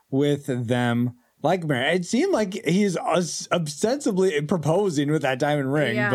with them like Mary. It seemed like he's ostensibly proposing with that diamond ring, yeah.